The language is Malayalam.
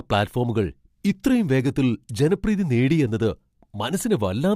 പ്ലാറ്റ്ഫോമുകൾ ഇത്രയും വേഗത്തിൽ ജനപ്രീതി നേടി എന്നത് മനസ്സിനെ വല്ലാതെ